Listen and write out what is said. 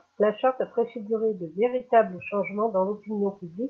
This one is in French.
la charte a préfiguré de véritables changements dans l'opinion publique